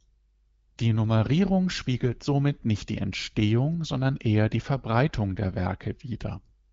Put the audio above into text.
Die Nummerierung spiegelt somit nicht die Entstehung, sondern eher die Verbreitung der Werke wider.